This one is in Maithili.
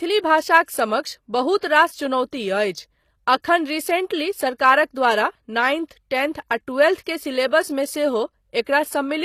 भाषाक समक्ष बहुत रास चुनौती अछि, एखन रिसेंटली सरकारक द्वारा नाइन्थ, टेंथ आ ट्वेल्थ के सिलेबसमे सेहो एकरा सम्मिलित